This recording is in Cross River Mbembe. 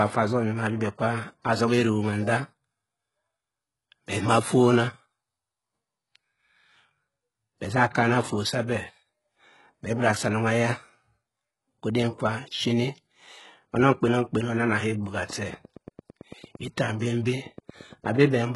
ffa asomi ma bi bhe akwa azoha erong a ndaa' bhe azima affonna, bhe za akamna phott sa bhe, bhe abira asi anong eya ko odem kwa phini onong kpenamkpen onnana ka egbigga che. itta mbembi abhe